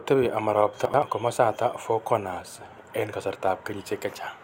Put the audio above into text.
ama ropta komasta Four Corners eng' kasartab kenyisiek chechang'